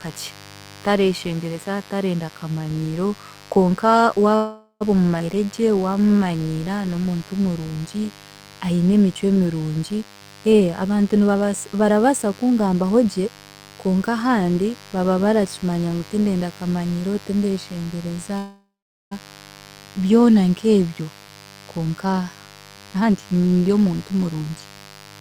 n'akakye; tareeshengyereza, tarenda kamanyiiro konka waaba omumanyire gye waamumanyiira n'omuntu murungi aine emicwe mirungi, abantu nibabaasa barabaasa kungambaho gye konka ahandi baba barakimanya ngu tindenda akamanyiiro, tindeeshengyereza byona nk'ebyo konka ahandi ndi omuntu murungi.